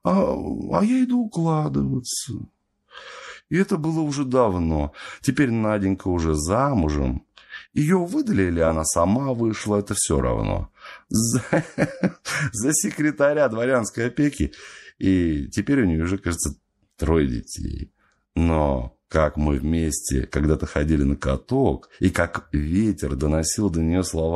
А, а я иду укладываться. И это было уже давно. Теперь Наденька уже замужем. Ее выдали или она сама вышла, это все равно. За, за секретаря дворянской опеки. И теперь у нее уже, кажется, трое детей. Но как мы вместе когда-то ходили на каток, и как ветер доносил до нее слова